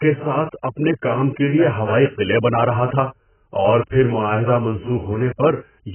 کے ساتھ اپنے کام کے لیے ہوائی قلعے بنا رہا تھا اور پھر معاہدہ منسوخ ہونے پر